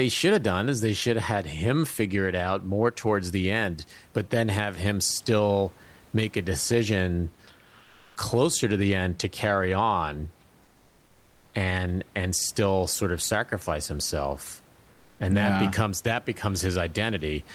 they should have done is they should have had him figure it out more towards the end, but then have him still make a decision closer to the end to carry on and and still sort of sacrifice himself and that yeah. becomes that becomes his identity